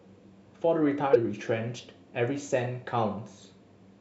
for the retirees the retrenched every cent counts